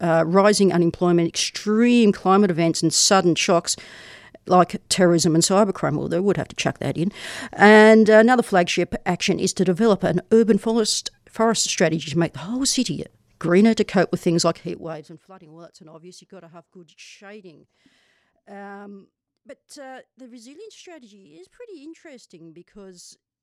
uh, rising unemployment, extreme climate events, and sudden shocks like terrorism and cybercrime, although well, would have to chuck that in. And another flagship action is to develop an urban forest forest strategy to make the whole city greener to cope with things like heat waves and flooding. Well, that's an obvious. You've got to have good shading. Um, but uh, the resilience strategy is pretty interesting because